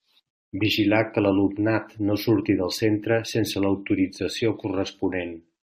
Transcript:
Vigilar que l'alumnat no surti del centre sense l'autorització corresponent.